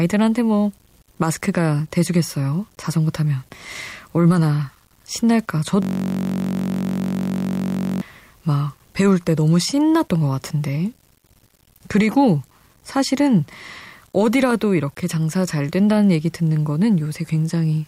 아이들한테 뭐 마스크가 돼주겠어요 자전거 타면 얼마나 신날까 저도 막 배울 때 너무 신났던 것 같은데 그리고 사실은 어디라도 이렇게 장사 잘 된다는 얘기 듣는 거는 요새 굉장히